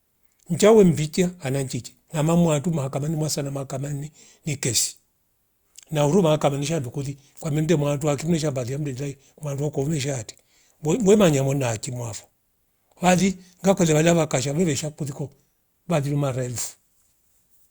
nchawe mvichia hana njiji na mwamu hatu mahakamani mwasa na mahakamani ni kesi na huru mahakama ni zshandu ndu koli kwa memde mwadnu akimle shamba liamndi ndelai mwaru wakuvishati mwei mwemanya mwona achi mwavo, vari ngakolia vala vakasha viri shamkutiko vali mara elfu